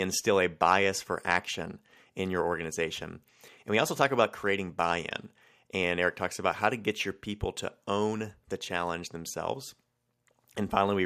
instill a bias for action in your organization. And we also talk about creating buy-in. And Eric talks about how to get your people to own the challenge themselves. And finally, we